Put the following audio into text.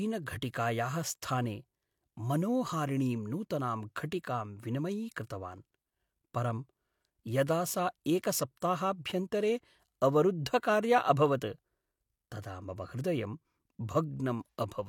प्राचीनघटिकायाः स्थाने मनोहारिणीं नूतनां घटिकां विनिमयीकृतवान्, परं यदा सा एकसप्ताहाभ्यन्तरे अवरुद्धकार्या अभवत् तदा मम हृदयं भग्नम् अभवत्।